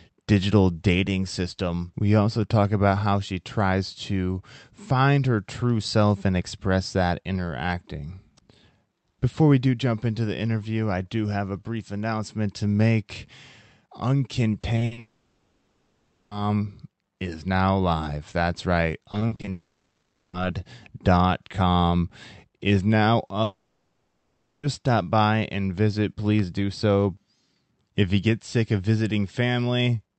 digital dating system. We also talk about how she tries to find her true self and express that in her acting. Before we do jump into the interview, I do have a brief announcement to make. Uncontainedpod.com is now live. That's right. Uncontainedpod.com is now up stop by and visit. Please do so. If you get sick of visiting family,